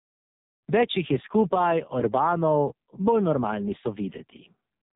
Več jih je skupaj, orbanov, bolj normalni so videti.